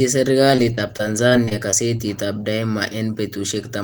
serikaliitab Tanzania kasetit ab Daima en betusiek